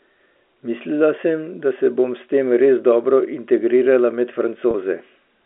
Mislila sem, da se bom s tem res dobro integrirala med Francoze.